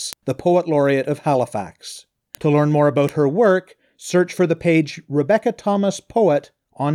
the Poet Laureate of Halifax. To learn more about her work, search for the page Rebecca Thomas Poet on